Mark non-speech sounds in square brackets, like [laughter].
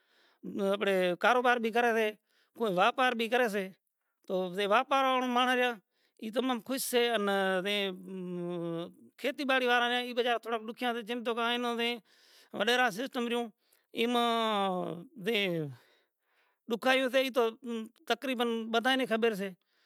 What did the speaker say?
اپرے کاروبار بھی کرے ھے، کوئی ویپار بھی کرے سے، تو واپار نی ماڑں جا ای تو من خوس سے ان کھیتی باڑی واڑا ای بجا دُکھیا تھی چیم توں کائی نوں تھی وڈیراں سی [unintelligible] ایما دے دُکھائیوں تھئی توں آن تقریباً بدھائی نی خبیر سے۔